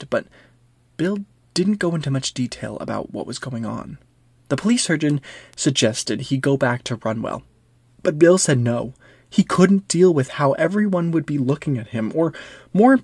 but Bill didn't go into much detail about what was going on. The police surgeon suggested he go back to Runwell, but Bill said no. He couldn't deal with how everyone would be looking at him, or more